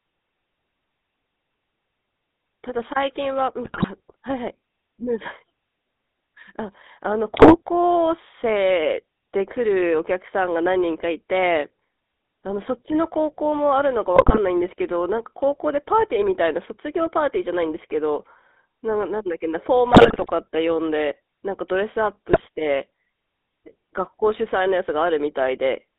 ただ最近は、うん、あ、はいはい。あ、あの、高校生で来るお客さんが何人かいて、あの、そっちの高校もあるのかわかんないんですけど、なんか高校でパーティーみたいな、卒業パーティーじゃないんですけど、な、なんだっけな、フォーマルとかって呼んで、なんかドレスアップして、学校主催のやつがあるみたいで、